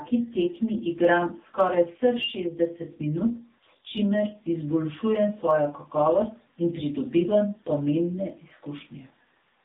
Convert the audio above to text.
tekmi igram skoraj vseh šestdeset minut, s čimer izboljšujem svojo kakovost in pridobivam pomembne izkušnje.